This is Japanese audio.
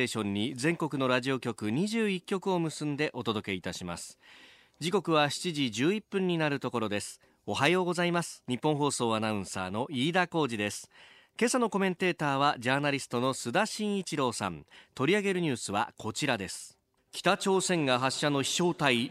ーションに全国のラジオ局21局を結んでお届けいたします時刻は7時11分になるところですおはようございます日本放送アナウンサーの飯田浩二です今朝のコメンテーターはジャーナリストの須田慎一郎さん取り上げるニュースはこちらです北朝鮮が発射の飛翔体